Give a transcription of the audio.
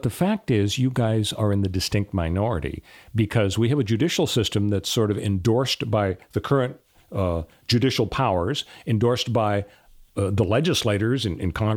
the fact is, you guys are in the distinct minority because we have a judicial system that's sort of endorsed by the current uh, judicial powers, endorsed by uh, the legislators in, in